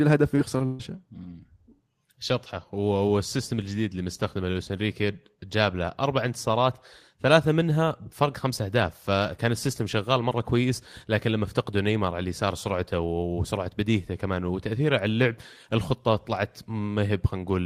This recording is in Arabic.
هدف ويخسر البرشا شطحه والسيستم الجديد اللي مستخدمه لويس انريكي جاب له اربع انتصارات ثلاثه منها بفرق خمس اهداف فكان السيستم شغال مره كويس لكن لما افتقدوا نيمار على اليسار سرعته وسرعه بديهته كمان وتاثيره على اللعب الخطه طلعت ما هي خلينا نقول